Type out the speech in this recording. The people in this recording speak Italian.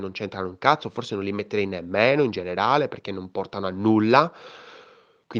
non c'entrano un cazzo, forse non li metterei nemmeno in generale perché non portano a nulla. Quindi